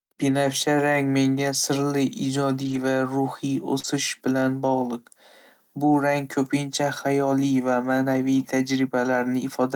Binafsha rang menga sirli, ijodiy va ruhiy o'sish bilan bog'liq. Bu rang ko'pincha hayoliy va ma'naviy tajribalarni